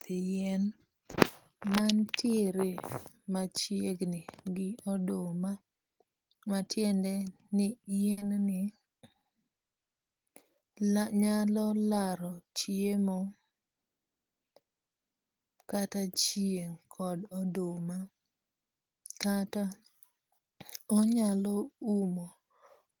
yien mantiere machiegni gi oduma matiende ni yienni nyalo laro chiemo kata chieng' kod oduma, kata onyalo umo